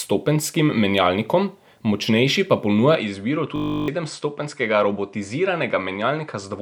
šeststopenjskim menjalnikom, močnejši pa ponuja izbiro sedemstopenjskega robotiziranega menjalnika z